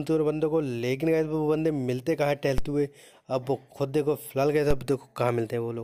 ढूंढते हुए बंदों को लेकिन गाइज वो बंदे मिलते कहाँ टहलते हुए अब वो खुद देखो फिलहाल गए अब देखो कहाँ मिलते हैं वो